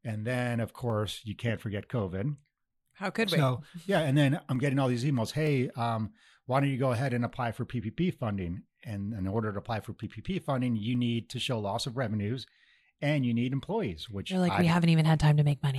And then, of course, you can't forget COVID. How could we? So, yeah. And then I'm getting all these emails. Hey, um, why don't you go ahead and apply for PPP funding? And in order to apply for PPP funding, you need to show loss of revenues and you need employees, which you're like, I, we haven't even had time to make money